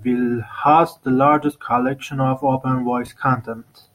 will host the largest collection of open voice content.